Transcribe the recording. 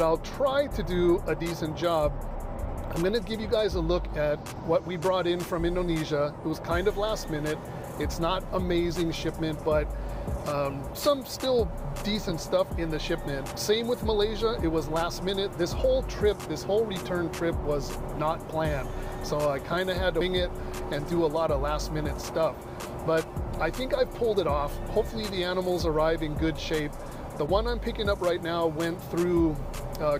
I'll try to do a decent job. I'm going to give you guys a look at what we brought in from Indonesia. It was kind of last minute. It's not amazing shipment, but um, some still decent stuff in the shipment. Same with Malaysia, it was last minute. This whole trip, this whole return trip was not planned. So I kind of had to wing it and do a lot of last minute stuff. But I think i pulled it off. Hopefully the animals arrive in good shape. The one I'm picking up right now went through uh,